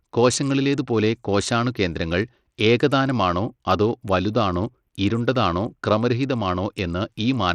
കോശങ്ങളിലേതുപോലെ കോശാണുകേന്ദ്രങ്ങൾ ഏകതാനമാണോ അതോ വലുതാണോ ഇരുണ്ടതാണോ ക്രമരഹിതമാണോ എന്ന് ഈ